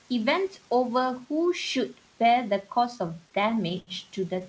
event over who should bear the cost of damage to the